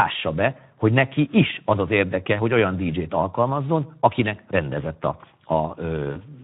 lássa be, hogy neki is az az érdeke, hogy olyan DJ-t alkalmazzon, akinek rendezett a, a ö,